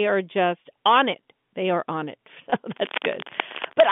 are just on it they are on it. So that's good. But I